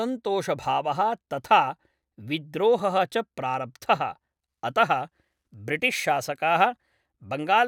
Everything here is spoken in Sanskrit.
असन्तोषभावः तथा विद्रोहः च प्रारब्धः, अतः ब्रिटिश्शासकाः